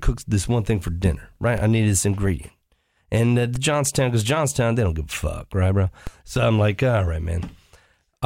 cook this one thing for dinner, right? I needed this ingredient. And uh, Johnstown, because Johnstown, they don't give a fuck, right, bro? So I'm like, all right, man. I'll